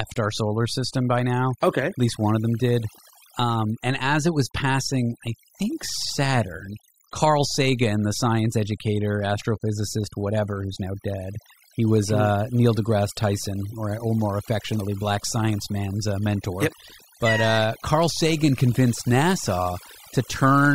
left our solar system by now. Okay, at least one of them did. Um, and as it was passing, I think Saturn, Carl Sagan, the science educator, astrophysicist, whatever, who's now dead, he was mm-hmm. uh, Neil deGrasse Tyson, or, or more affectionately, Black Science Man's uh, mentor. Yep. But uh, Carl Sagan convinced NASA to turn